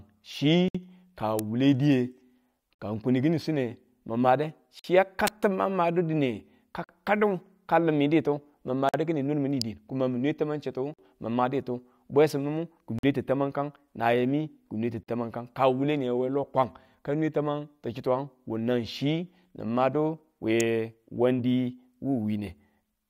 chi kaeule diye kaan kunni kini sinne mi̱made chi kaktu ma madu dine kaddu maan mami ditu madu kini nir mini din kuma min nwe tamang chittu mumaditu bwesimu, kinweti tamankan nayemi kinweti tamang kangu ka wule niye we lo kwan kinweti tamangi wu nang chi nin maduwe wandi wu wiine